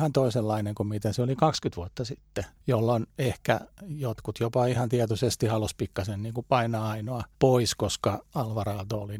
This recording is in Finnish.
ihan toisenlainen kuin mitä se oli 20 vuotta sitten, jolloin ehkä jotkut jopa ihan tietoisesti halusi pikkasen niin kuin painaa ainoa pois, koska Alvarado oli